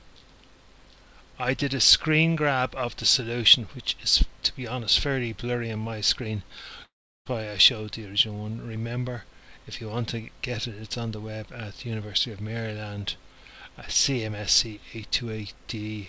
I did a screen grab of the solution, which is to be honest, fairly blurry on my screen. why I showed the original one. Remember, if you want to get it, it's on the web at University of Maryland, at CMSC 828D,